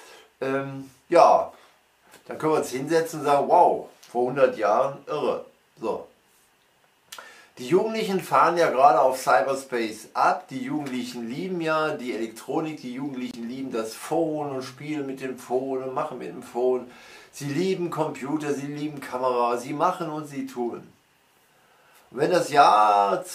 ähm, ja, dann können wir uns hinsetzen und sagen, wow, vor 100 Jahren irre. So, die Jugendlichen fahren ja gerade auf Cyberspace ab. Die Jugendlichen lieben ja die Elektronik, die Jugendlichen lieben das Phone und spielen mit dem Phone und machen mit dem Phone. Sie lieben Computer, sie lieben Kamera, sie machen und sie tun. wenn das Jahr